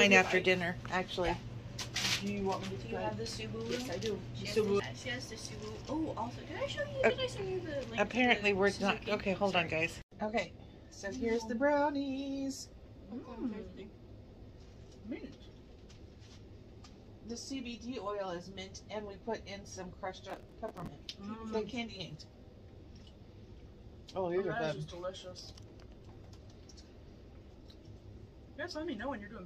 mine after dinner, actually. Yeah. Do you want me to do you have the Subaru? Yes, I do. She has, Subaru. The, she has the Subaru. Oh, also, did I show you? Uh, did I show you the link? Apparently, we're Suzuki? not. Okay, hold Sorry. on, guys. Okay, so here's the brownies. Mm. Mint. The CBD oil is mint, and we put in some crushed up peppermint. Mm. The candy ain't. Oh, these oh, are delicious. You guys let me know when you're doing